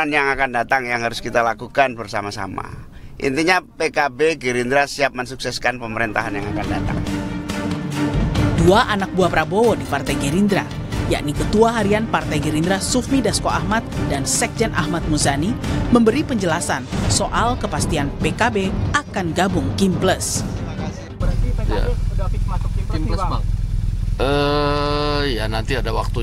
yang akan datang yang harus kita lakukan bersama-sama. Intinya PKB Gerindra siap mensukseskan pemerintahan yang akan datang. Dua anak buah Prabowo di Partai Gerindra, yakni Ketua Harian Partai Gerindra Sufmi Dasko Ahmad dan Sekjen Ahmad Muzani, memberi penjelasan soal kepastian PKB akan gabung Kim Plus. ya. Kim Plus, bang? bang. Uh, eh, ya nanti ada waktunya